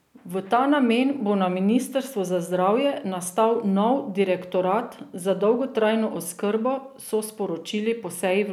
V ta namen bo na ministrstvu za zdravje nastal nov direktorat za dolgotrajno oskrbo, so sporočili po seji